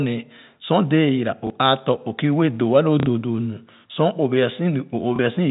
nee sor dee a yira o aa tɔ o kii wɛɛ doo a lo doo nu sor o obia si lu o obia si yii